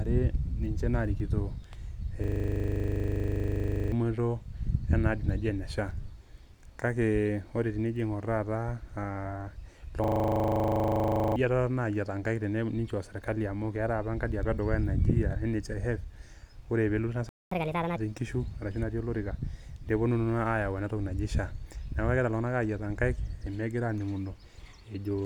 are ninche naarikito entumoto, ena adi naji ena SHAnaijo teningor taata iltungana naijo ketotona aayiata nkaik osirkali amu keetae apa enkadi edukuya naji NHIF orre pee elotu ina sirkali taata natiii nkishu arsashu natii olorika, nepuonu naa aayau ena toki naji SHA.neeku kegira iltunganak aayiataro nkaik, megira aaining'uno. ejo